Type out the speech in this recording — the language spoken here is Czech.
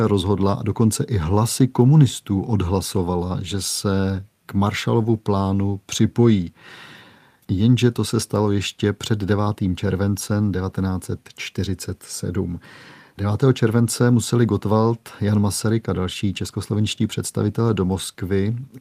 rozhodla a dokonce i hlasy komunistů odhlasovala, že se k Marshallovu plánu připojí. Jenže to se stalo ještě před 9. červencem 1947. 9. července museli Gottwald, Jan Masaryk a další českoslovenští představitelé do Moskvy